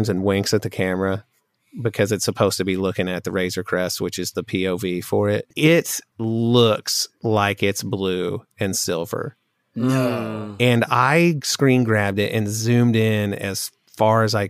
and winks at the camera because it's supposed to be looking at the Razor Crest, which is the POV for it. It looks like it's blue and silver. No. And I screen grabbed it and zoomed in as far as I